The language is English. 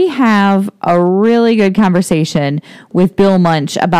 have a really good conversation with Bill Munch about